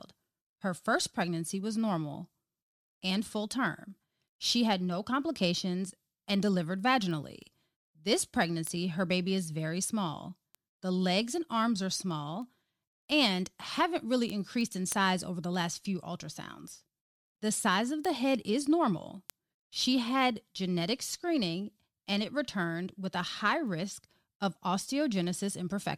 Her first pregnancy was normal and full term. She had no complications and delivered vaginally. This pregnancy, her baby is very small. The legs and arms are small and haven't really increased in size over the last few ultrasounds. The size of the head is normal. She had genetic screening and it returned with a high risk of osteogenesis imperfecta.